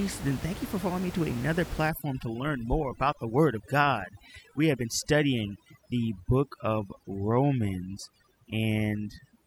then thank you for following me to another platform to learn more about the Word of God. We have been studying the book of Romans, and